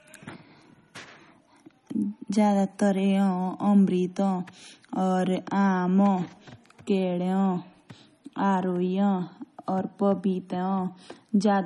हमारे अंधेरे में अमृत